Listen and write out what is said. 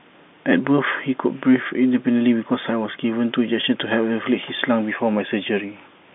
at birth he could breathe independently because I was given two injections to help develop his lungs before my surgery